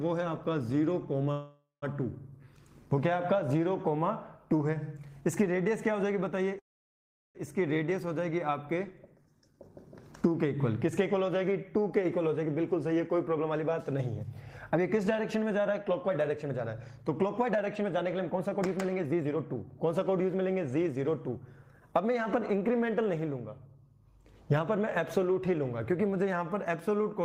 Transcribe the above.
वो है आपका ज़ीरो कोमा टू वो क्या आपका ज़ीरो कोमा टू है इसकी रेडियस क्या हो जाएगी बताइए इसकी रेडियस हो जाएगी आपके टू के इक्वल किसके इक्वल हो जाएगी टू के इक्वल हो जाएगी बिल्कुल सही है कोई प्रॉब्लम वाली बात नहीं है अब ये किस डायरेक्शन में जा रहा है क्लॉकवाइज डायरेक्शन में जा रहा है तो क्लॉकवाइज डायरेक्शन में जाने के लिए हम कौन सा कोड यूज मिलेंगे जी जीरो टू कौन सा कोड यूज मिलेंगे जी जीरो टू अब मैं यहां पर इंक्रीमेंटल नहीं लूंगा यहां पर मैं एब्सोलूट ही लूंगा क्योंकि मुझे यहां पर एब्सोलूट